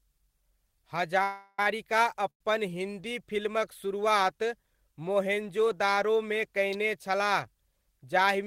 हजारिका अपन हिन्दी फ़िल्मक शुरुआत मोहेन्जोदारोमे कयने छलाह, जाहिमे